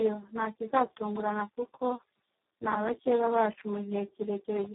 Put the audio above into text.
yo nta kizatungurana kuko ni abakeba bacu mu gihe kirekire